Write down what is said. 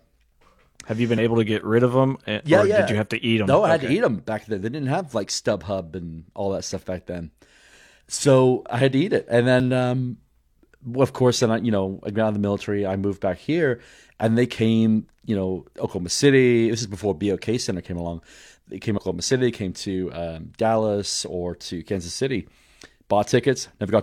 Have you been able to get rid of them? Yeah, yeah. Did you have to eat them? No, I had to eat them back then. They didn't have like StubHub and all that stuff back then, so I had to eat it. And then um, of course, then I, you know, I got out of the military. I moved back here, and they came, you know, Oklahoma City. This is before BOK Center came along. They came to Oklahoma City, came to um, Dallas or to Kansas City, bought tickets, never got